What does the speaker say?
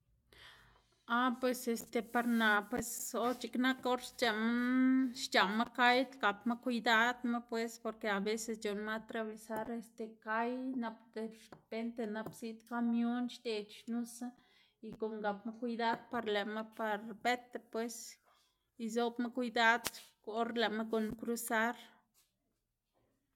ah pues este par naꞌ pues or x̱iꞌk nak or xc̲h̲aꞌma, xc̲h̲aꞌma kay gapma kwidadma pues porque aveces c̲h̲uꞌnnma atravesar este kay, nap de repente nap ziꞌd kamion xded xnuse y guꞌn gapma kwidad par lëꞌma par bëta pues izobma kwidad or lëꞌma guꞌnn cruzar.